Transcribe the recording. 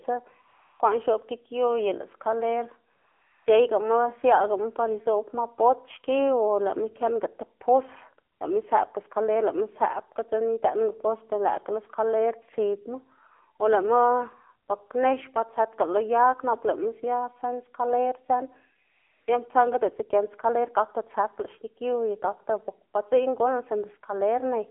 kwaꞌn x̱oꞌb gik yu y lëꞌ skaler c̲h̲eygama siaꞌgama par izoꞌbma bot xki o lëꞌma këꞌnga tib pos, lëꞌma isëꞌbga skaler lëꞌma sëꞌbga dzeꞌka idëꞌnga pos, ber lëꞌkga lo skaler tsibma o lëꞌma ba nex ba tsëdga lo yag nap lëꞌma sia sën skaler sën, se- saꞌnga diꞌltsa giend skaler agkda tsëplá gik yu xki y gakda ba dziꞌn gunnlá sinda skaler nec̲h̲.